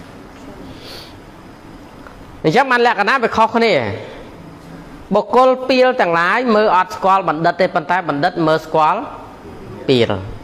អញ្ចឹងបានលក្ខណៈវាខុសគ្នាបុគ្គលពីលទាំងឡាយមើលអត់ស្គាល់បណ្ឌិតទេប៉ុន្តែបណ្ឌិតមើលស្គាល់ពីល